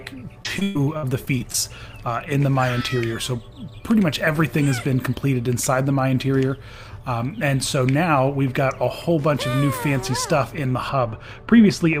two of the feats uh, in the mine interior. So pretty much everything has been completed inside the mine interior. Um, and so now we've got a whole bunch of new fancy stuff in the hub. Previously, it was